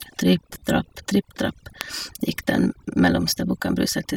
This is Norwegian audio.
Tripp trapp, tripp trapp, gikk den mellomste bukken Bruse